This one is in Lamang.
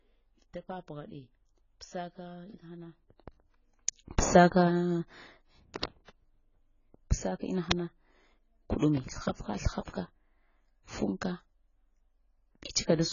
vita papghaɗe psəka inahana pəsaka pasaka inahana kudumi slhafka slhafka funka ɓəts kada su